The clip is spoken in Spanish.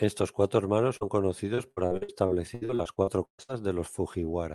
Estos cuatro hermanos son conocidos por haber establecido las "cuatro casas" de los Fujiwara.